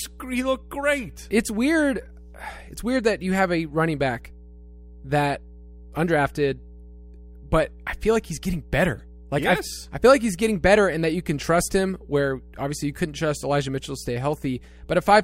he looked great. It's weird. It's weird that you have a running back that undrafted, but I feel like he's getting better. Like yes. I, I feel like he's getting better and that you can trust him where obviously you couldn't trust Elijah Mitchell to stay healthy. But at